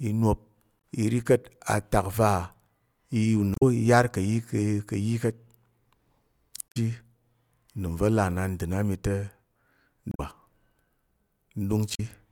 inop i ri ka̱t, atak va unəm i yar ka̱ yi ka̱ yi ka̱t. Te ûnəm va̱ là nnandən a mi te n wa n ɗungchi.